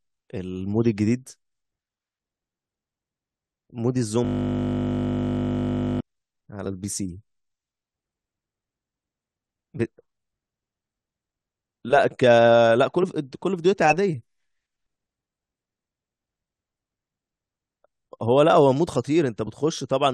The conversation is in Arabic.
المود الجديد مود الزومبي على البي سي ب... لا ك لا كول اوف كول اوف ديوتي عاديه هو لا هو مود خطير انت بتخش طبعا